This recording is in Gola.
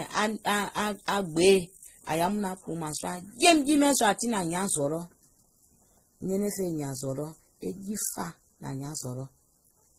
aŋ gbeè àŋ yaàùm naàŋ kpùùmàŋ sùà, jeim jii miɛ̀ŋ sùà tiŋ nàŋ hiàŋ zɔlɔ̀. Nɛɛnɛŋ fè hìàŋ zɔlɔ̀, e jii fàa nàŋ hiàŋ zɔlɔ̀.